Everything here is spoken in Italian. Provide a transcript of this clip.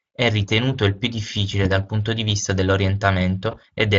È ritenuto il più difficile dal punto di vista dell'orientamento e della